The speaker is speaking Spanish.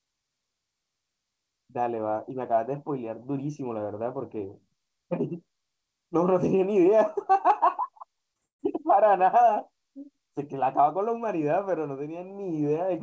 Dale, va. Y me acabas de spoilear durísimo, la verdad, porque no, no tenía ni idea. Para nada. se que la acaba con la humanidad, pero no tenía ni idea de que